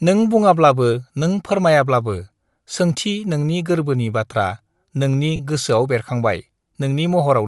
नों बुङाब्लाबो नों फोरमायाब्लाबो सोंथि नोंनि गोर्बोनि बाथ्रा नोंनि गोसोआव बेरखांबाय नोंनि महरावनो